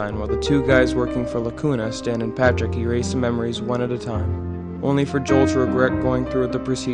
while the two guys working for Lacuna, Stan and Patrick, erase the memories one at a time, only for Joel to regret going through with the procedure